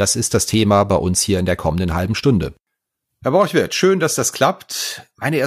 Das ist das Thema bei uns hier in der kommenden halben Stunde. Herr Borchwert, schön, dass das klappt. Meine